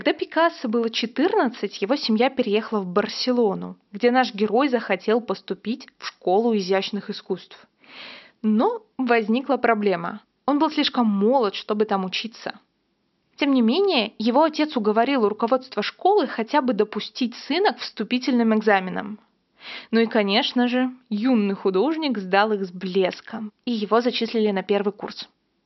Пикассо было 14, его семья переехала в Барселону, где наш герой захотел поступить в школу изящных искусств. Но возникла проблема. Он был слишком молод, чтобы там учиться. Тем не менее, его отец уговорил руководство школы хотя бы допустить сына к вступительным экзаменам. Ну и, конечно же, юный художник сдал их с блеском, и его зачислили на первый курс.